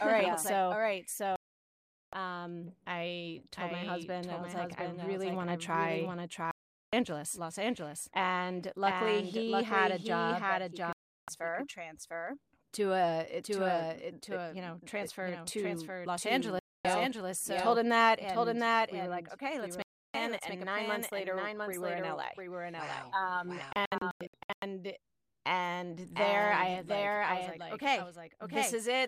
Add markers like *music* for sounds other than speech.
Yeah. *laughs* I was like, all right, so I told my husband, I was like, I really want to try Angeles. And luckily, he had a job that he could transfer to a to a you know transfer to Los Angeles. yeah. I told him that, and we were like, okay, let's make plan. And nine months later, we were in LA. Wow. Um, and and there I had like I was like, okay, this is it.